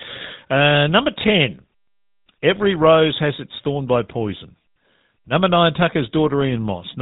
Uh, number ten. Every rose has its thorn by poison. Number nine, Tucker's daughter Ian Moss.